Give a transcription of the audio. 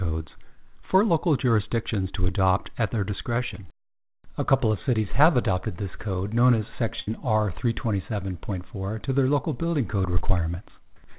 codes for local jurisdictions to adopt at their discretion. A couple of cities have adopted this code, known as Section R327.4, to their local building code requirements.